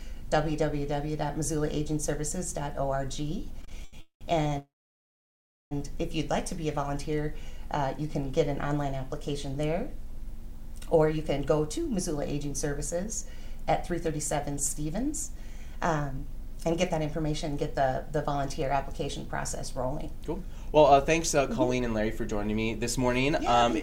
www.missoulaagingservices.org. And if you'd like to be a volunteer, uh, you can get an online application there, or you can go to Missoula Aging Services at 337 Stevens. Um, and get that information, get the, the volunteer application process rolling. Cool. Well, uh, thanks, uh, mm-hmm. Colleen and Larry, for joining me this morning. Yeah, um, thank